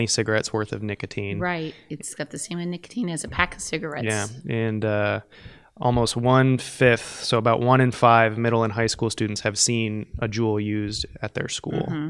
cigarettes worth of nicotine. Right. It's got the same amount of nicotine as a pack of cigarettes. Yeah. And uh, almost one fifth, so about one in five middle and high school students have seen a Juul used at their school. Mm-hmm.